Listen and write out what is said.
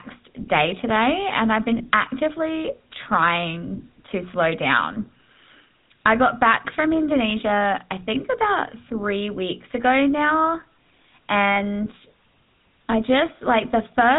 day today. And I've been actively trying to slow down. I got back from Indonesia, I think about three weeks ago now. And I just like the first